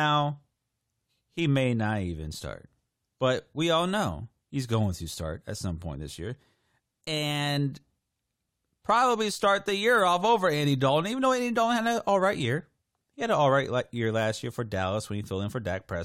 now he may not even start. But we all know he's going to start at some point this year. And probably start the year off over Andy Dalton, even though Andy Dalton had an all right year. He had an all right year last year for Dallas when he filled in for Dak